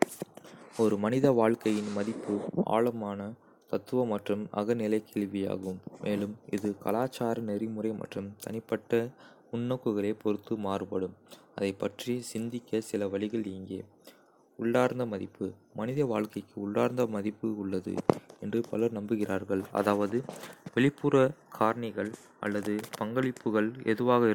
ஒரு மனித வாழ்க்கையின் மதிப்பு ஆழமான தத்துவ மற்றும் அகநிலை கேள்வியாகும், மேலும் இது கலாச்சார, நெறிமுறை மற்றும் தனிப்பட்ட முன்னோக்குகளைப் பொறுத்து மாறுபடும். அதைப் பற்றி சிந்திக்க சில வழிகள் இங்கே. உள்ளார்ந்த மதிப்பு. மனித வாழ்க்கைக்கு உள்ளார்ந்த மதிப்பு உள்ளது என்று பலர் நம்புகிறார்கள், அதாவது வெளிப்புற காரணிகள் அல்லது பங்களிப்புகள் எதுவாக